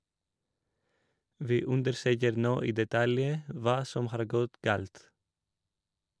- Vi undersøker nå i detalj hva som har gått galt.